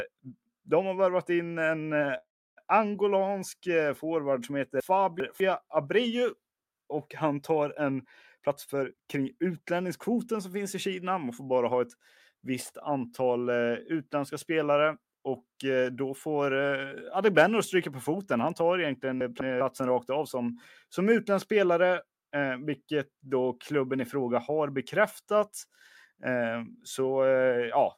de har värvat in en angolansk forward som heter Fabia Abreu och han tar en plats för kring utlänningskvoten som finns i Kina. Man får bara ha ett visst antal eh, utländska spelare. Och eh, då får eh, Adegbenro stryka på foten. Han tar egentligen eh, platsen rakt av som, som utländsk spelare, vilket då klubben i fråga har bekräftat. Så ja,